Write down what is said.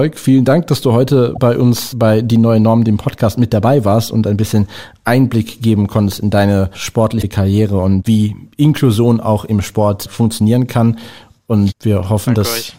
Vielen Dank, dass du heute bei uns bei Die Neue Norm, dem Podcast, mit dabei warst und ein bisschen Einblick geben konntest in deine sportliche Karriere und wie Inklusion auch im Sport funktionieren kann. Und wir hoffen, Danke dass euch.